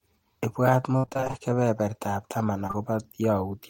Ibwatwa mutai kebebertap taman akobo yautyet.